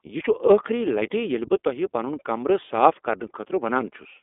یہ چھ ٲخٕری لٹہ ییٚلہ بہٕ تۄہہ پنن کمرٕ صاف کرنہٕ خٲطرٕ ونان چھس۔